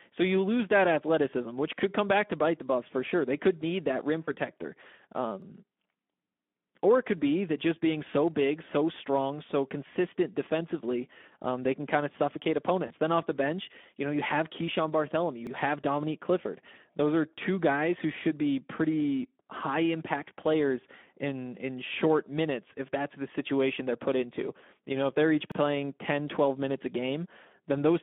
So you lose that athleticism, which could come back to bite the Buffs for sure. They could need that rim protector. Um, or it could be that just being so big, so strong, so consistent defensively, um, they can kind of suffocate opponents. Then off the bench, you know, you have Keeshawn Barthelemy, you have Dominique Clifford. Those are two guys who should be pretty high impact players in in short minutes if that's the situation they're put into. You know, if they're each playing 10, 12 minutes a game, then those